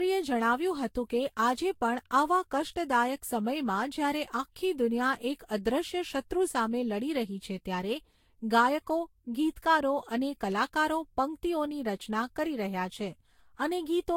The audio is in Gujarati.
જણાવ્યુંં હતું કે, આજે પણ, આવા કષ્ટદાયક સમયમાં જ્યારે આખી દુનિયા એક અદૃશ્ય શત્રુ સામે લડી રહી છે ત્યારે, ગાયકો, ગીતકારો અને કલાકારો પંક્તિઓની રચના કરી રહ્યા છે અને ગીતો